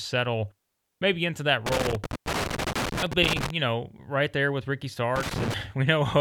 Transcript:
settle maybe into that role of being, you know, right there with Ricky Starks, and we know